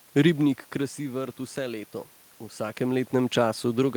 Ribnik krasi vrt vse leto, v vsakem letnem času